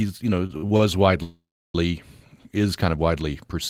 he's you know was widely, is kind of widely perceived